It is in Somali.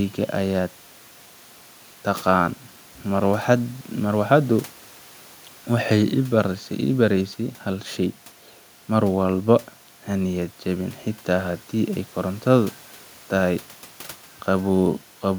ayaad taqaan Marwaxaddu waxay i baraysaa hal shay: mar walba ha niyad jabin, xitaa haddii ay koronto yar tahayqaboobiddu